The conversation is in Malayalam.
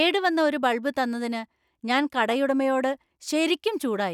കേടുവന്ന ഒരു ബൾബ് തന്നതിന് ഞാൻ കടയുടമയോട് ശരിക്കും ചൂടായി.